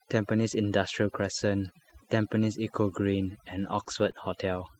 Tampines Industrial Crescent Tampines Eco Green and Oxford Hotel